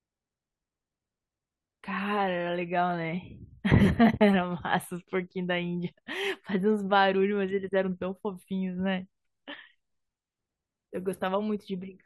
Cara, era legal, né? Era massa os porquinhos da Índia. Faziam uns barulhos, mas eles eram tão fofinhos, né? Eu gostava muito de brincar.